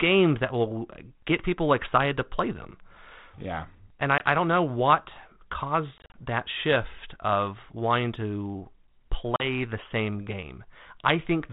games that will get people excited to play them. Yeah. And I, I don't know what caused that shift of wanting to play the same game. I think